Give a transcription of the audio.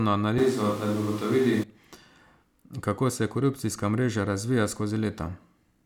analizo, da bi ugotovili, kako se korupcijska mreža razvija skozi leta.